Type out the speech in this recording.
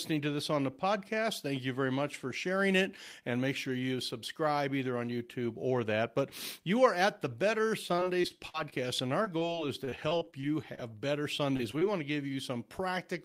listening to this on the podcast, thank you very much for sharing it and make sure you subscribe either on YouTube or for that. But you are at the Better Sundays podcast, and our goal is to help you have better Sundays. We want to give you some practical,